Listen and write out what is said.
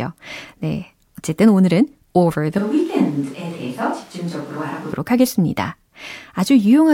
네. 어쨌든 오늘은 over the weekend에 대해서 집중적으로 알아보도록 하겠습니다. 아주 유용하게